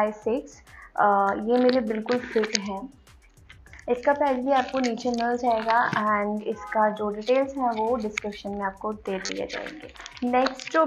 by six ये मेरे बिल्कुल फिट हैं इसका प्राइस भी आपको नीचे मिल जाएगा एंड इसका जो डिटेल्स हैं वो डिस्क्रिप्शन में आपको दे दिए जाएंगे नेक्स्ट जो